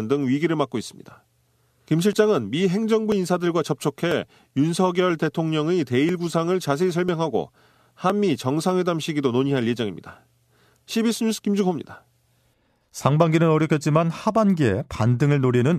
등 위기를 맞고 있습니다. 김 실장은 미 행정부 인사들과 접촉해 윤석열 대통령의 대일 구상을 자세히 설명하고 한미 정상회담 시기도 논의할 예정입니다. CBS 뉴스 김주호입니다. 상반기는 어렵겠지만 하반기에 반등을 노리는